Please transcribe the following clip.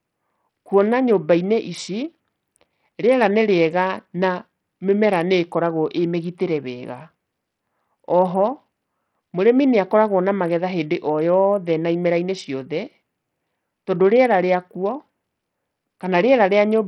kuona nyũmba-inĩ ici, rĩera nĩ rĩega na mĩmera nĩ ĩkoragwo ĩ mĩgitĩre wega, oho, mũrĩmi nĩ akoragwo na magetha hĩndĩ o yothe na na imera-inĩ ciothe, tondũ rĩera rĩakuo, kana rĩera rĩa nyũmba